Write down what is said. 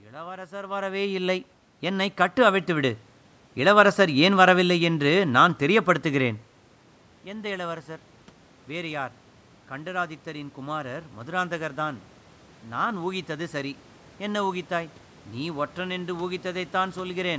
இளவரசர் வரவே இல்லை என்னை கட்டு அவிழ்த்துவிடு இளவரசர் ஏன் வரவில்லை என்று நான் தெரியப்படுத்துகிறேன் எந்த இளவரசர் வேறு யார் கண்டராதித்தரின் குமாரர் மதுராந்தகர்தான் நான் ஊகித்தது சரி என்ன ஊகித்தாய் நீ ஒற்றன் என்று ஊகித்ததைத்தான் சொல்கிறேன்